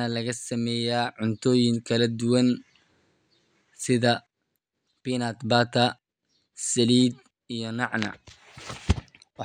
laga sameeyaa cuntooyin kala duwan sida peanut butter, saliid, iyo nacnac.